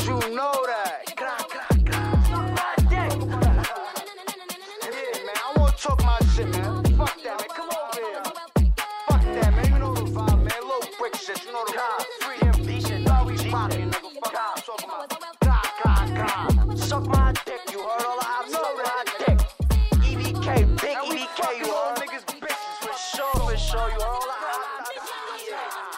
you know that. talk my shit, man. Fuck that, man. Come over here. Fuck that, man. You know the vibe, man. Low brick shit. You know the vibe. Free MD shit. Now we popping, nigga. Fuck God. Talk my God, God, God. Suck my dick. You heard all the ops. Suck my dick. EBK, big EBK. You all niggas bitches for sure, for sure. You heard all the ops. Yeah.